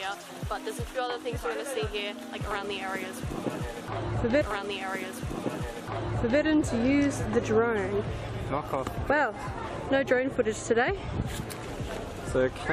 here. But there's a few other things we're going to see here, like around the areas. Forbidden to use the drone. Knock off. Well, no drone footage today. So